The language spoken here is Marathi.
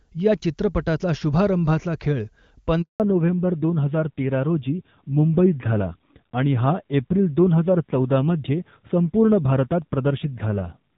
या चित्रपटाचा शुभारंभाचा खेळ पंधरा नोव्हेंबर दोन हजार तेरा रोजी मुंबईत झाला आणि हा एप्रिल दोन हजार चौदा मध्ये संपूर्ण भारतात प्रदर्शित झाला.